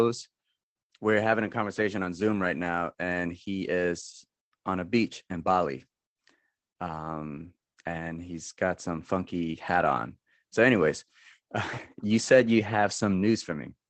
host. We're having a conversation on Zoom right now, and he is on a beach in Bali. Um, and he's got some funky hat on. So, anyways, uh, you said you have some news for me.